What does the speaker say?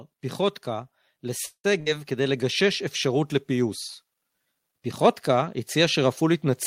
פיחוטקה, לשגב כדי לגשש אפשרות לפיוס. פיחוטקה הציע שרפול יתנצל בפני